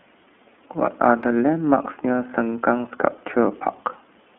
what are the landmarks near Sengkang Sculpture Park